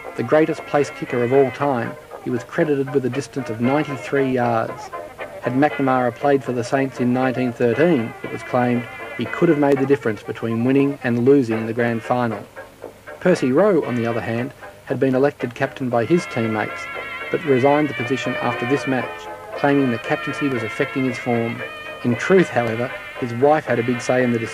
The greatest place kicker of all time, he was credited with a distance of 93 yards. Had McNamara played for the Saints in 1913, it was claimed he could have made the difference between winning and losing the grand final. Percy Rowe, on the other hand, had been elected captain by his teammates, but resigned the position after this match, claiming the captaincy was affecting his form. In truth, however, his wife had a big say in the